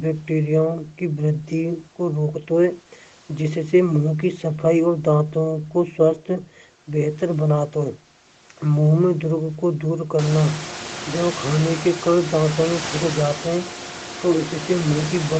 बैक्टीरिया की वृद्धि को रोकते। जिससे मुंह की सफाई और दांतों को स्वस्थ बेहतर बनाओ तो मुँह को दूर करना जो खाने के कारण दांतों में फंस जाते हैं। तो इससे मुंह की